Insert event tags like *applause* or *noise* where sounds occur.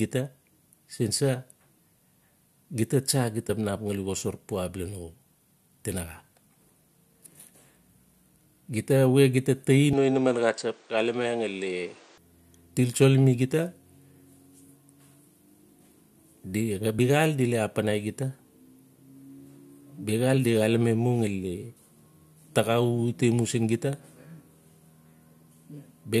gita sin sa? Gita tsa gita xap nap ngali xosar pua abala no tinaxa. Gita we gita tau no inaman xatsap xalame ngali tiltso mi gita *noise* di, biaxaal di le apanai gita. *noise* biaxaal di xalame mu ngali le *noise* taxa xuxute mu siin gita.